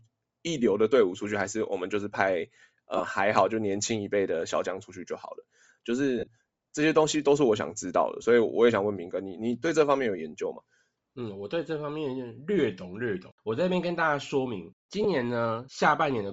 一流的队伍出去，还是我们就是派呃还好就年轻一辈的小将出去就好了？就是这些东西都是我想知道的，所以我也想问明哥，你你对这方面有研究吗？嗯，我对这方面略懂略懂。我这边跟大家说明。今年呢，下半年的